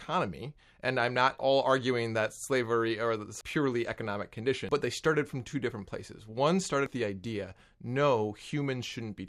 economy. And I'm not all arguing that slavery or the Civil purely economic conditions, but they started from two different places. One started the idea no, humans shouldn't be